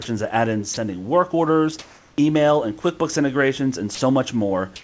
that add in sending work orders, email and QuickBooks integrations, and so much more.